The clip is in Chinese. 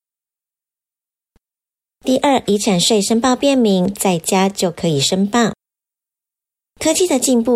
第二，遗产税申报便民，在家就可以申报。科技的进步